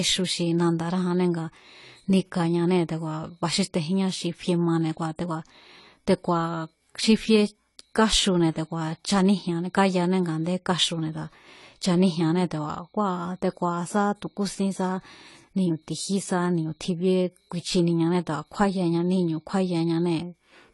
séxu xi nandarájanne nga níkañanée̱ te̱ku̱a̱ baxíxtejíñá xi fie mane̱ kua̱ te̱ku̱a̱, te̱ku̱a̱ xi fie káxune̱ te̱ku̱a̱, chaníji̱e̱anée̱, káyaané nga a̱ndé káxune̱ te̱ku̱a̱ chaníji̱e̱ané te̱ku̱a̱ kua̱ te̱ku̱a̱ sá tu̱ kúsín sá ni̱u̱ ti̱jí sá ni̱u̱ tjibíé ku̱i̱chiniñané te̱ku̱a̱ kju̱a̱yaña níñu̱ kjúáyañanee̱,